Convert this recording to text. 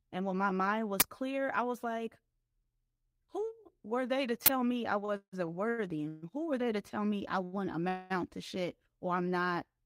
And when my mind was clear, I was like, who were they to tell me I wasn't worthy? And who were they to tell me I wouldn't amount to shit or I'm not